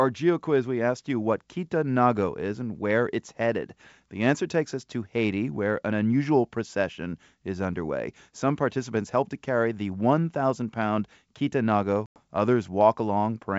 our geo quiz, we asked you what Kita Nago is and where it's headed. The answer takes us to Haiti, where an unusual procession is underway. Some participants help to carry the 1,000 pound Kita Nago, others walk along